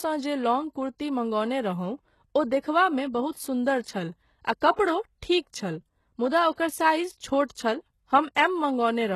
जे लॉङ्ग कुर्ती मंगौने रहुँ ओ देखबामे बहुत सुन्दर छल आ कपड़ो ठीक छल मुदा ओकर साइज छोट छल हम 'एम' मंगौने